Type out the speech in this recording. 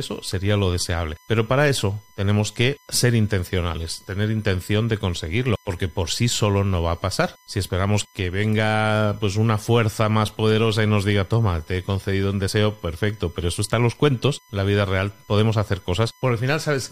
sería lo deseable. Pero para eso tenemos que ser intencionales, tener intención de conseguirlo, porque por sí solo no va a pasar. Si esperamos que venga pues una fuerza más poderosa y nos diga, toma, te he concedido un deseo, perfecto, pero eso están los cuentos, la vida real podemos hacer cosas. Por el final, ¿sabes